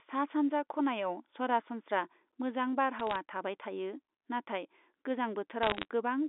सा सानजा खनायाव सरासनस्रा मोजां बारहावा थाबाय थायो, नाथाय गोजां बोथोराव गोबां